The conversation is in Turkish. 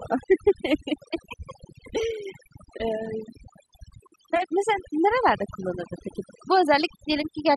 Tamam. Ay. Ne- mesela nerelerde kullanırdın peki? Bu özellik diyelim ki